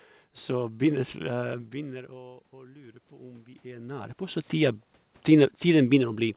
Så begynnesl begynner å å lure på om vi er nære på så tida tina tiden begynner å bli